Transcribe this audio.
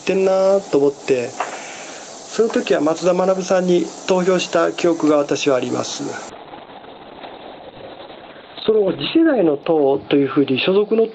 てんなと思ってその時は松田学さんに投票した記憶が私はあります。その後次世代の党というふうに所属の